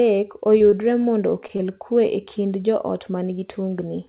adek oyudre mondo okel kwe e kind joot man gi tungni.